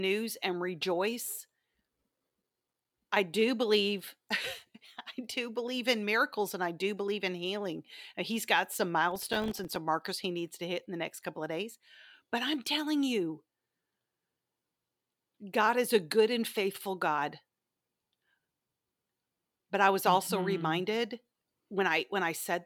news and rejoice. I do believe I do believe in miracles and I do believe in healing. Uh, he's got some milestones and some markers he needs to hit in the next couple of days. But I'm telling you, God is a good and faithful God. But I was also mm-hmm. reminded when I when I said